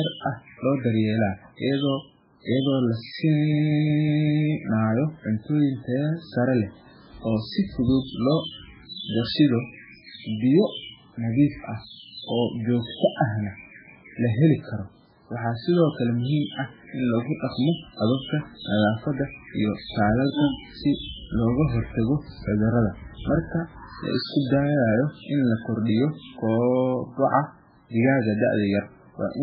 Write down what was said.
ah lodaryela iyado lasinayo cuntiyin tayo saree leh, oo si fudud lodigsiyo nadiif ah oo jogto ahl ahelikaro waxa sidhokale muxiim ah in lagudagmo hababka nadafada iyo talalka si logahortago cudurada marka laisbarayo in lakordiyo kobaca digaga daada yar wa